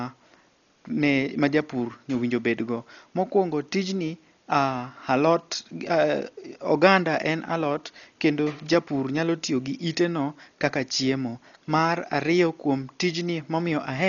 japur owinjo bedgo. Mokwongo tijni oganda en alot kendo japur nyalo tiyo gi iteno kaka chiemo. Mar ariyo kuom tijni momiyo